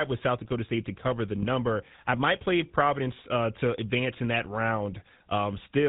with South Dakota State to cover the number. I might play Providence uh, to advance in that round um, still,